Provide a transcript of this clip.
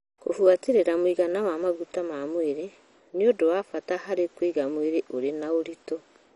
Kũbuatĩrĩra mũigana wa maguta ma mwĩrĩ nĩ ũndũ wa bata harĩ kũiga mwĩrĩ ũrĩ na ũritũ.